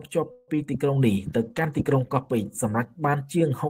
បជាប់ពីទីក្រុងនេះទៅកាន់ទីក្រុងកោះពេជ្រសម្រាប់បានជាង